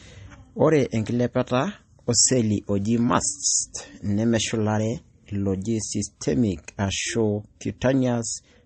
Ore enkilepata oseli oji mast nemeshulare iloji systemic ashu cutaneous